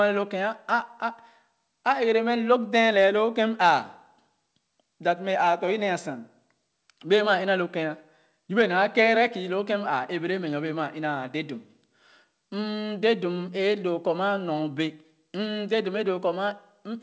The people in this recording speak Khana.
a le lo kèn ah ah ɛrɛ mɛ lōg dèè lee loo kèn m āā that m mɛɛ āā tɔ̃ u nee a saen bee maa ina lo kèn nah yɛbe naa a keerɛ ku lo kèn m āā i bɛrɛ mɛ nyorne bee maa naa de dum m de dum e doo kɔ maa nɔr bee m de dum e doo kɔ maa m